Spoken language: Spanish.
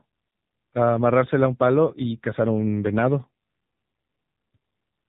amarrársela a un palo y cazar un venado.